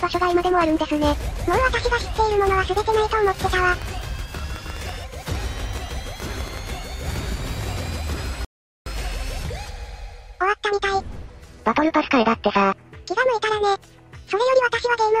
場所が今でもあるんですね。もう私が知っているものは全てないと思ってたわ。終わったみたい。バトルパス会だってさ。気が向いたらね。それより私はゲーム